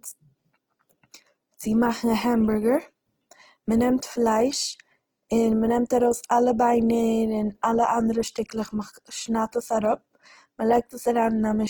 צו מאכן א העמבארגער, מ'נעמט פלייש און מ'נעמט ארויס אלע ביינער און אלע אנדערע שטיקלעך מ'שנייד עס אראפ, מ'לייגט עס אריין אין א